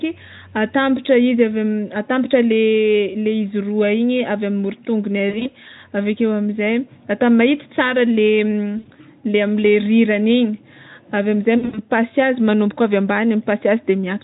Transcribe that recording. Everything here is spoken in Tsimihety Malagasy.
atambatra izy ave atabatra le le izy roa igny avy amy morotongony ary, aveke amizay atao mahintsy tsara le le amle rirany, aveo amizay mipasy azy manomboko avy ambany mipasy azy de miakatra